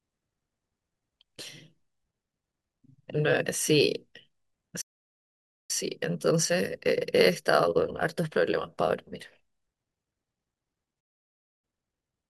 nueve, sí. Sí, entonces eh, he estado con hartos problemas, para dormir.